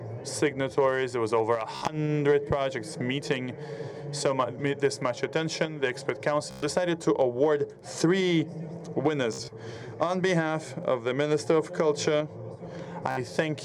signatories. There was over 100 projects meeting so much, this much attention, the expert council decided to award three winners. On behalf of the Minister of Culture, I thank